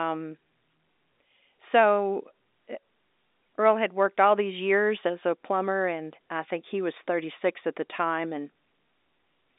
um, so Earl had worked all these years as a plumber, and I think he was 36 at the time, and